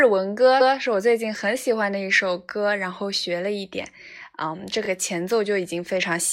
文歌，是我最近很喜欢的一首歌，然后学了一点，嗯，这个前奏就已经非常吸